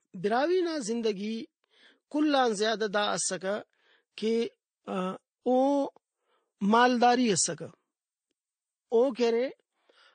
براہوئی نا زندگی کل آن زیادہ دا اسکہ کہ او مالداری اسکہ او کہ ارے